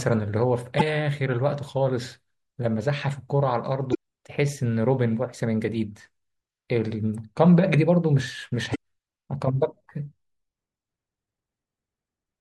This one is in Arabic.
مثلا اللي هو في اخر الوقت خالص لما زحف الكرة على الارض تحس ان روبن بعث من جديد الكامباك دي برضو مش مش الكامباك